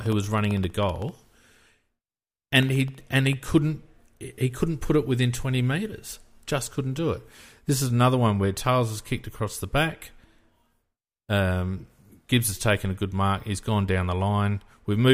who was running into goal, and he and he couldn't he couldn't put it within twenty meters. Just couldn't do it. This is another one where Tails has kicked across the back. Um, Gibbs has taken a good mark. He's gone down the line. We're moving